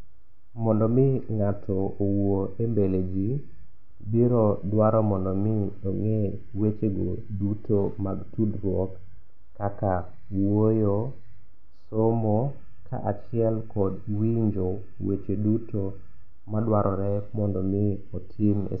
Mondo omi ng'ato owuo e mbele ji, biro dwaro mondo omi ong'e wechego duto mag tudruok kaka wuoyo, somo kaachiel kod winjo weche duto madwarore mondo omi otim e